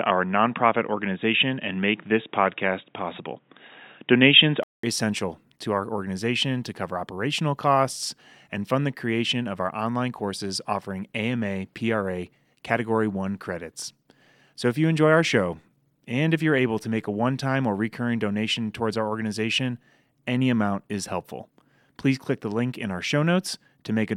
our nonprofit organization and make this podcast possible. Donations are essential to our organization to cover operational costs and fund the creation of our online courses offering AMA PRA Category 1 credits. So if you enjoy our show, and if you're able to make a one time or recurring donation towards our organization, any amount is helpful. Please click the link in our show notes to make a